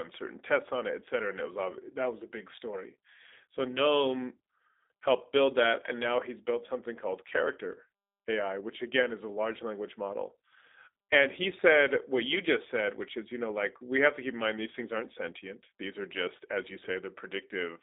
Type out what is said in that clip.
certain tests on it, et cetera. And it was that was a big story. So Noam helped build that, and now he's built something called Character AI, which again is a large language model and he said what you just said, which is, you know, like we have to keep in mind these things aren't sentient. These are just, as you say, they're predictive